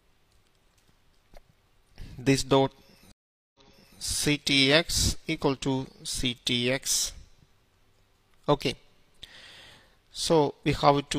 this dot ctx equal to ctx okay so we have